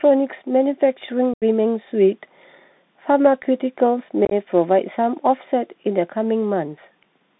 electronics manufacturing remains weak pharmaceuticals may provide some offset in the coming months